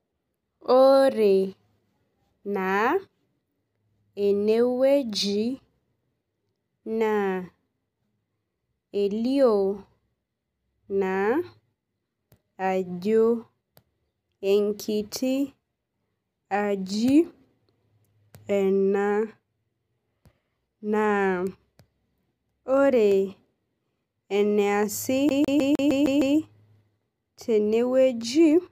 Ore naa enewueji na elio naa ajo enkiti aji ena naa ore eneasi tenewueji